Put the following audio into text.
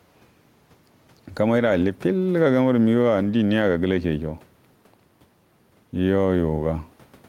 kamairə allifill ga gamuru migau anədi niya ga gəlashaisho yoguga